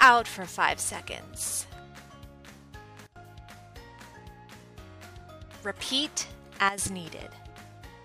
out for five seconds. Repeat as needed.